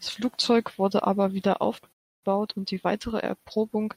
Flugzeug wurde aber wieder aufgebaut und die weitere Erprobung